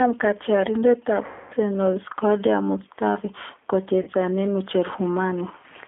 katyarindet ab Arsenal Shkodran Mustafi kochesane ucherumani